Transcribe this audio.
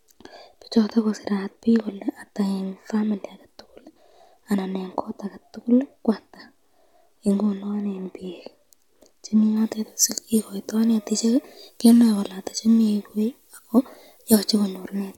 ,kole ata eng famili anan eng kot ake tukul singokoito netisyek kenoe kole kikoyto